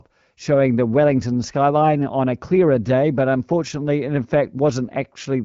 showing the Wellington skyline on a clearer day, but unfortunately, it in fact wasn't actually